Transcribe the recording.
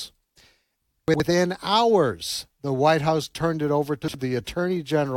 Within hours, the White House turned it over to the attorney general